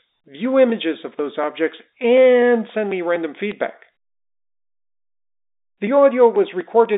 view images of those objects, and send me random feedback. The audio was recorded